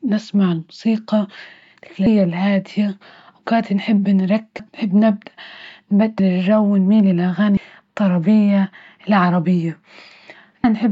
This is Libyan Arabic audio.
نسمع موسيقى الكلاسيكية الهادية، وأوقات نحب نركز، نحب نبد-نبدل الجو ونميل الأغاني الطربية العربية إحنا